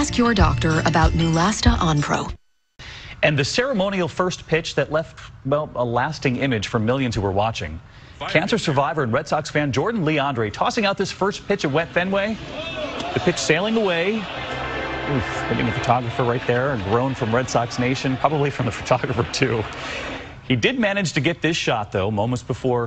ask your doctor about Neulasta Onpro. And the ceremonial first pitch that left, well, a lasting image for millions who were watching. Cancer survivor and Red Sox fan Jordan Leandre tossing out this first pitch at Wet Fenway. The pitch sailing away. Oof, looking the photographer right there, a groan from Red Sox Nation, probably from the photographer too. He did manage to get this shot though, moments before